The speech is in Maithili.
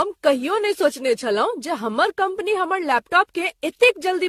कहियो नहि सोचने छलहुँ जे हमर कम्पनी हमर लैपटॉपकेँ एतेक जल्दी